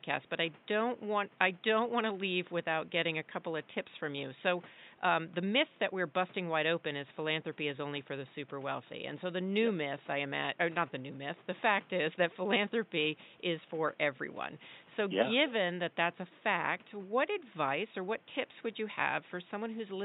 but I don't want I don't want to leave without getting a couple of tips from you. So, um, the myth that we're busting wide open is philanthropy is only for the super wealthy. And so the new myth I am at or not the new myth, the fact is that philanthropy is for everyone. So, yeah. given that that's a fact, what advice or what tips would you have for someone who's